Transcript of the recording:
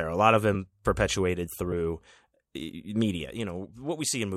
tarot. A lot of them perpetuated through media, you know, what we see in